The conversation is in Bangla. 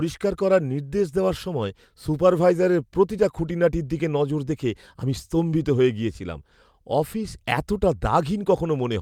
পরিষ্কার করার নির্দেশ দেওয়ার সময় সুপারভাইজারের প্রতিটা খুঁটিনাটির দিকে নজর দেখে আমি স্তম্ভিত হয়ে গেছিলাম। অফিস এতটা দাগহীন কখনো মনে